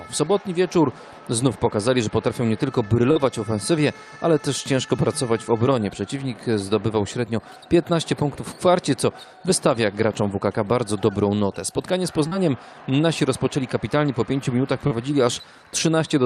W sobotni wieczór znów pokazali, że potrafią nie tylko brylować ofensywie, ale też ciężko pracować w obronie. Przeciwnik zdobywał średnio 15 punktów w kwarcie, co wystawia graczom WKK bardzo dobrą notę. Spotkanie z Poznaniem nasi rozpoczęli kapitalnie, po 5 minutach prowadzili aż 13 do